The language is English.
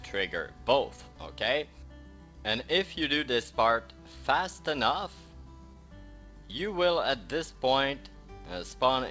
trigger, both, okay? And if you do this part fast enough, you will at this point uh, spawn